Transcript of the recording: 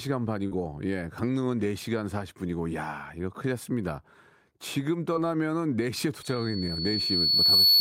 3시간 반이고, 예, 강릉은 4시간 40분이고, 야 이거 큰일 났습니다. 지금 떠나면은 4시에 도착하겠네요. 4시, 뭐 5시.